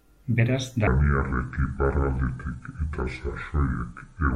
Beraz, daniarrek iparraldetik eta saxoiek